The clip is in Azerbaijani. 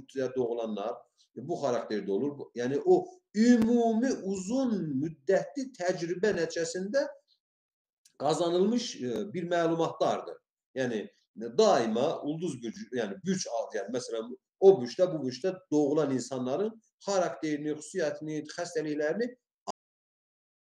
qüdrətdə doğulanlar e, bu xarakterdə olur. Yəni o ümumi uzun müddətli təcrübə nəticəsində qazanılmış bir məlumatlardır. Yəni daima ulduz gücü yani güç yani mesela o bürcdə bu bürcdə doğulan insanların xarakterini, xüsusiyyətini, xəstəliklərini təcrübə